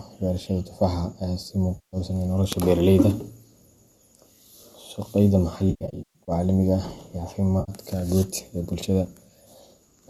beerashada tufaaxa ayaa si muuqata u saameeya nolosha beeraleyda, suuqyada maxalliga ah iyo kuwa caalamiga ah, iyo caafimaadka guud ee bulshada.